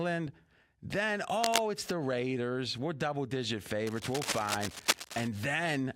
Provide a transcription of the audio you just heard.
England. Then, oh, it's the Raiders. We're double digit favorites. We'll find. And then,